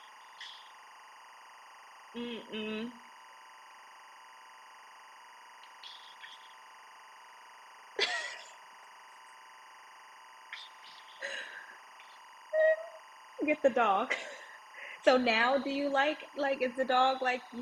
Mm-mm. Get the dog. So now do you like like is the dog like